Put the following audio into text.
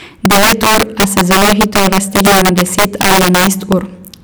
Devet ur, a se zelo hitro raztegne na deset ali enajst ur.